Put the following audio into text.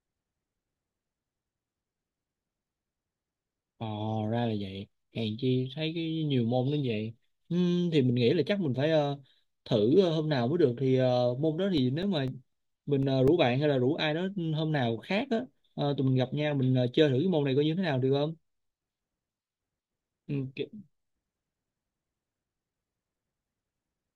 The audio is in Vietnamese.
Ờ, ra là vậy. Hèn chi thấy cái nhiều môn đến vậy. Ừm, thì mình nghĩ là chắc mình phải ờ, thử ờ, hôm nào mới được. Thì ờ, môn đó thì nếu mà mình ờ, rủ bạn hay là rủ ai đó ừ, hôm nào khác á, ờ, tụi mình gặp nhau mình ờ, chơi thử cái môn này coi như thế nào được không? Ừm, ki-